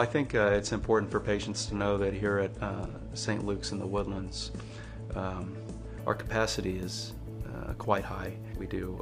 think uh, it's important for patients to know that here at uh, St. Luke's in the Woodlands, um, our capacity is uh, quite high. We do